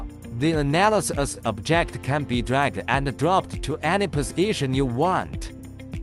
the analysis object can be dragged and dropped to any position you want.